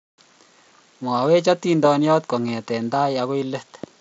mwaiwech hatindiyot kongete tai akoi let